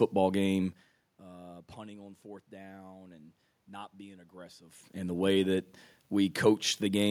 football game uh, punting on fourth down and not being aggressive. And the way that we coached the game